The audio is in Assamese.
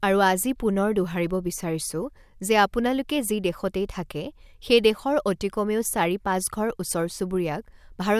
আৰু আজি পুনৰ দোহাৰিব বিচাৰিছো যে আপোনালোকে যি দেশতেই থাকে, সেই দেশৰ অতি কমেও চাৰি পাঁচঘৰ ওচৰ চুবুৰীয়াক